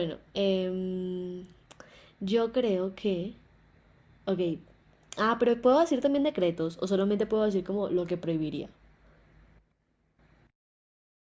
eh. Yo creo que, ok. Ah, pero puedo decir también decretos o solamente puedo decir como lo que prohibiría.